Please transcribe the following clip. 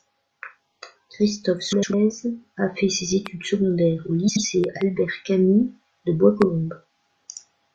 Christophe Soullez a fait ses études secondaires au lycée Albert Camus de Bois-Colombes.